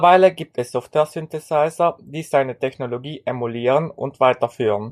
gibt es Software-Synthesizer, die seine Technologie emulieren und weiterführen.